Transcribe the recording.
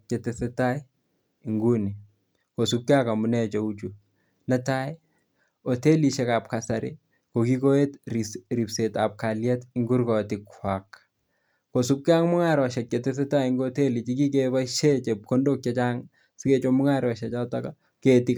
che tesetai inguni kosupke ak amune cheu chu. Netai ko otelisiekab kasari ko kikogoyai ripsetab kalyet eng kurgotikwak. Kosipke ak mungarosiek cheteseta eng oteli che kikeboisien chepkondok chechang sikechob mungaroisiechoton, kieti